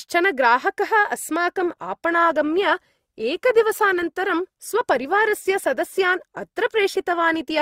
कश्चन ग्राहकः अस्माकम् आपणमागम्य एकदिवसानन्तरं स्वपरिवारस्य सदस्यान् अत्र प्रेषितवान् इति